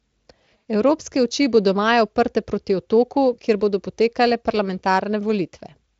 Evropske oči bodo maja uprte proti Otoku, kjer bodo potekale parlamentarne volitve.